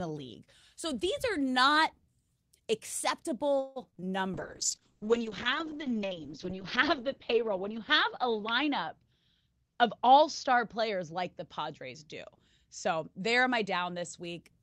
the league. So these are not acceptable numbers. When you have the names, when you have the payroll, when you have a lineup of all star players like the Padres do. So they're my down this week.